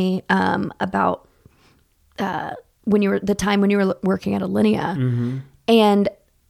me um, about uh, when you were the time when you were working at Alinea. Mm-hmm. And